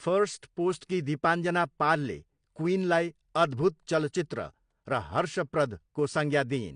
फर्स्टपोस्टकी दीपाञ्जना पालले क्वीइनलाई 'अद्भुत चलचित्र' र 'हर्षप्रद'को संज्ञा दिइन्।